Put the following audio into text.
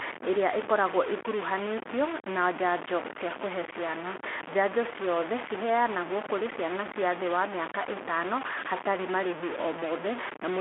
ĩrĩa ĩkoragwo ĩkuruhanĩtio na njanjo cia kũhe ciana. Njanjo ciothe ciheanagwo kũrĩ ciana cia thĩ wa mĩaka ĩtano hatarĩ marĩhi omothe na